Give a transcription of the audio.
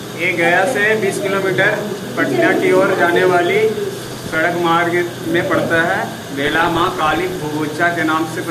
ये गया से 20 किलोमीटर पटना की ओर जाने वाली सड़क मार्ग में पड़ता है बेला माँ काली भूगोचा के नाम से